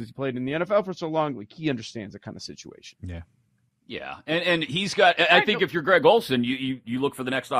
he played in the NFL for so long, like he understands that kind of situation. Yeah. Yeah, and and he's got. I, I think know. if you're Greg Olson, you, you you look for the next